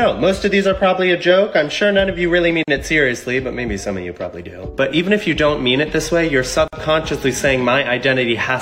know, most of these are probably a joke. I'm sure none of you really mean it seriously, but maybe some of you probably do. But even if you don't mean it this way, you're subconsciously saying my identity has